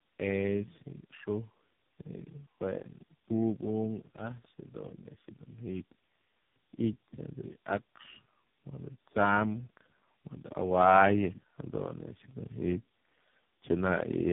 e'ex, bi'i xu'ujtë, yë jue pup unkë a'ax jadun a'ax dun ji'ip i'itë mëdë bi'i akxë, bi'i t'samkë, mëdë awa'ay jadun a'ax dun ji'ib t'syanay